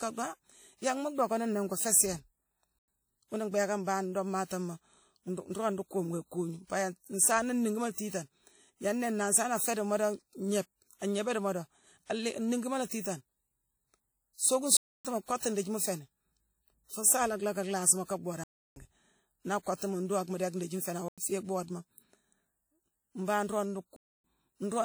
ka dhoo han yangh mu dhockani nnéé ngoo féé sééne. Ghuuna mbhééké mbangh doodemaatooma nruu- nroog léé nruu kuuma, ikoognu. Pabia nsaana nniigi mo la tiitane, yééne nnéé nnansi-hani a féé dii moodo gnéébe, agnéébé dii moodo aléé-niigimo la tiitane. Sookune sookunatimo kottu ndiithi mu fééni, fuu saala lacka lhaasimo ka bhoode sangi. Naa akottu mu ndookhma déck ndiithi nfééni-awoo-aféé bhoode moo. Mbangh nroog la nruu nroog